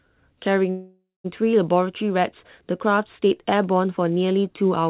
carrying three laboratory rats the craft stayed airborne for nearly two